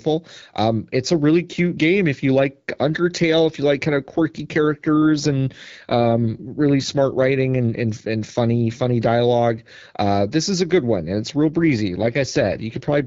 Um, it's a really cute game if you like Undertale, if you like kind of quirky characters and um, really smart writing and, and, and funny funny dialogue. Uh, this is a good one, and it's real breezy. Like I said, you could probably